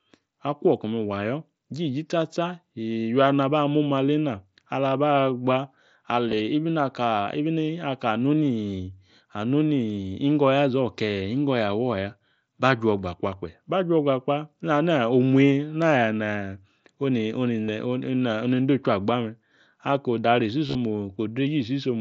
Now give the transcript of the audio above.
akwo oko̱ wa ayo ijiji tsatsa iywi ali naba mo̱ma aleena ala aba gba even aka nonu inggo oyazi oke̱ inggo oyawe o̱ ya ba juo̱aba kwa ba inogba kwa na ne omuyi nondochwi agba me ako odare isisomo ko dreeje isisomo